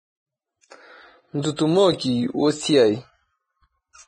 Ntutumokoki we siai.